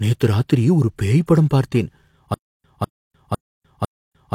நேத்து ராத்திரி ஒரு பேய் படம் பார்த்தேன்,